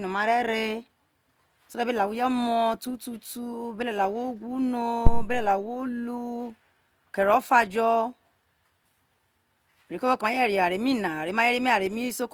no mare re so i te be lelie awhi jo mo tu tu be lelie ahwo wu no be lelie ahwo lu kere oda jo reko oke no maje re eware mi na eme eware mi isoko